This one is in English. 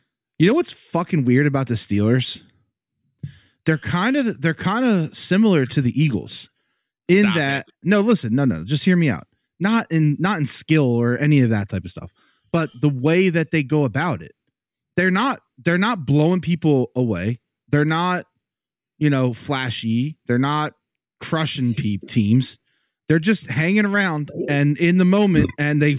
You know what's fucking weird about the Steelers? They're kind of they're kind of similar to the Eagles in Stop that it. no, listen, no, no, just hear me out. Not in not in skill or any of that type of stuff, but the way that they go about it. They're not they're not blowing people away. They're not, you know, flashy. They're not crushing pe- teams. They're just hanging around and in the moment and they